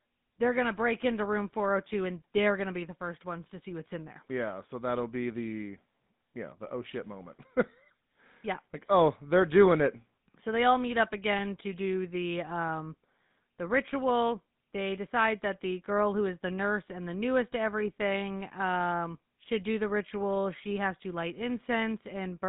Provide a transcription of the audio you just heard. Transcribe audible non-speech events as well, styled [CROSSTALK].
they're gonna break into room 402, and they're gonna be the first ones to see what's in there. Yeah, so that'll be the yeah the oh shit moment. [LAUGHS] yeah, like oh they're doing it. So they all meet up again to do the um, the ritual. They decide that the girl who is the nurse and the newest to everything um, should do the ritual. She has to light incense and